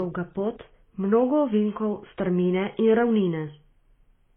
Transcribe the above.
Dolga pot, mnogo ovinkov, strmine in ravnine.